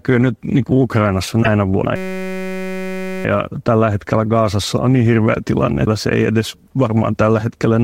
näkyy nyt niin kuin Ukrainassa näinä vuosina. Ja tällä hetkellä Gaasassa on niin hirveä tilanne, että siellä se ei edes varmaan tällä hetkellä